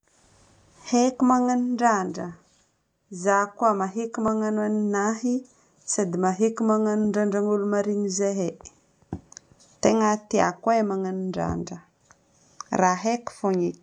Haiko magnano randra. Zaho koa mahetiky magnano ninahy sady mahetiky magnano randra olo marigny zahay. Tegna tiako e magnano randra. Raha haiko fôgna